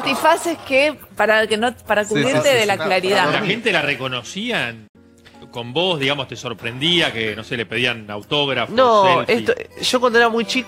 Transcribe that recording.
antifaces que para que no para cubrirte de la claridad. La gente la reconocían con vos, digamos, te sorprendía que, no sé, le pedían autógrafos? No, yo cuando era muy